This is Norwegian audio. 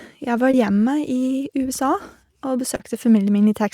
Jeg var hjemme i USA og besøkte familien min i